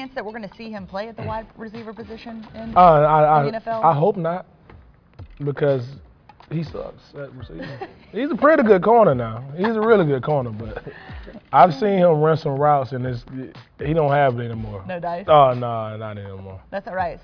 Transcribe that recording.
chance that we're going to see him play at the wide receiver position in, uh, I, the I, NFL? I hope not, because he sucks at receiver. He's a pretty good corner now. He's a really good corner, but I've seen him run some routes, and it's, he don't have it anymore. No dice. Oh no, nah, not anymore. That's all right.